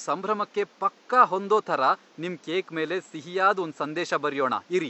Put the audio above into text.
ಸಂಭ್ರಮಕ್ಕೆ ಪಕ್ಕಾ ಹೊಂದೋ ಥರ ನಿಮ್ ಕೇಕ್ ಮೇಲೆ ಸಿಹಿಯಾದ್ ಒಂದ್ ಸಂದೇಶ ಬರ್ಯೋಣ ಇರಿ.